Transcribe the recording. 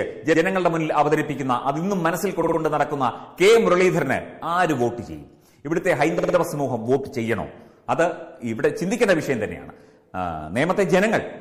ജനങ്ങളുടെ മുന്നിൽ അവതരിപ്പിക്കുന്ന അതിന്നും മനസ്സിൽ കൊണ്ട് നടക്കുന്ന കെ മുരളീധരന് ആര് വോട്ട് ചെയ്യും ഇവിടുത്തെ ഹൈന്ദവ സമൂഹം വോട്ട് ചെയ്യണോ അത് ഇവിടെ ചിന്തിക്കേണ്ട വിഷയം തന്നെയാണ് നിയമത്തെ ജനങ്ങൾ